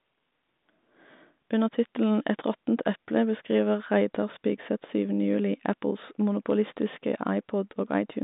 Under tittelen "Et råttent eple" beskriver Reidar Spigseth 7. juli Apples monopolistiske iPod- og